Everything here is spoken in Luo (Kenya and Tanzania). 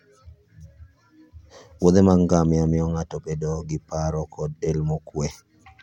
wuodhe mar ngamia miyo ng'ato bedo gi paro kod del mokwe